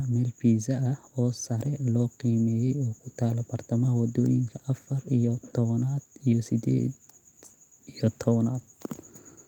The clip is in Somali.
meel pizza ah oo sare loo qiimeeyay oo ku taal bartamaha waddooyinka afar iyo tobnaad iyo siddeed iyo tobnaad